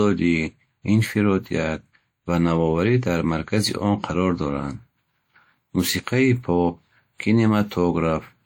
Озодӣ, инфиродият ва навоварӣ дар маркази он қарор доранд. Мусиқаи поп, кинематограф